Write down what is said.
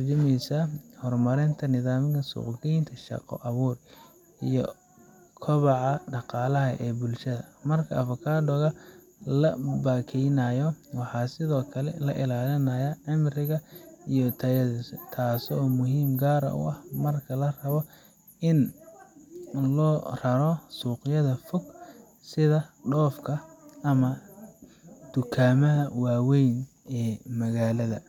tarjumaysaa horumarinta nidaamka suuq geynta, shaqo abuur, iyo kobaca dhaqaalaha ee bulshada. Marka avocado ga la baakayaynayo, waxaa sidoo kale la ilaalinayaa cimrigiisa iyo tayadiisa, taasoo muhiim ah gaar ahaan marka la rabo in loo raro suuqyada fog sida dhoofka ama dukaamada waaweyn ee magaalada.